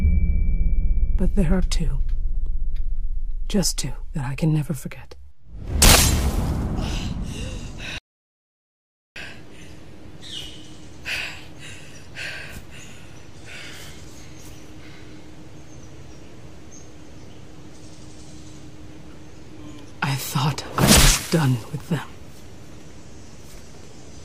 But there are two. Just two that I can never forget. done with them.